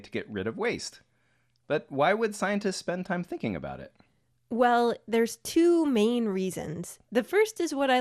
to get rid of waste. But why would scientists spend time thinking about it? Well, there's two main reasons. The first is what I